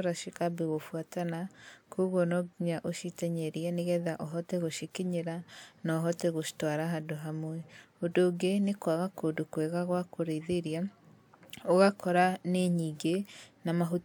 cikambia gũbuatana, koguo no nginya ũciteng'erie nĩgetha ũhote gũcikinyĩra na ũhote gũcitwara handũ hamwe. Ũndũ ũngĩ nĩ kwaga kũndũ kwega gwa kũrĩithĩria, ũgakora nĩ nyingĩ, na mahuti